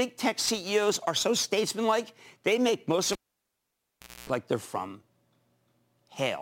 big tech CEOs are so statesmanlike, they make most like they're from Hail